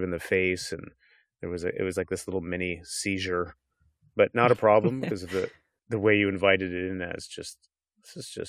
in the face, and there was a, it was like this little mini seizure, but not a problem because of the the way you invited it in as just this is